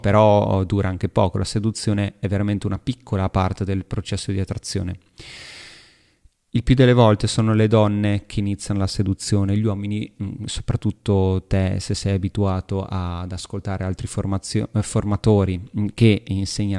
però oh, dura anche poco. La seduzione è veramente una piccola parte del processo di attrazione. Il più delle volte sono le donne che iniziano la seduzione, gli uomini, mm, soprattutto te se sei abituato ad ascoltare altri formazio- formatori mm, che insegnano